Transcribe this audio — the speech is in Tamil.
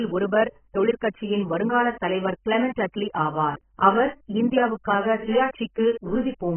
ஒருவர் தொழிற்கட்சியின் வருங்காலத் தலைவர் கிளமெண்ட் அட்லி ஆவார். அவர் இந்தியாவுக்காக சுயாட்சிக்கு உறுதிபூண்டார்.